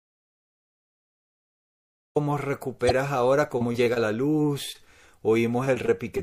superficie. cómo recuperas ahora, cómo llega la luz. Oímos el repiqueteo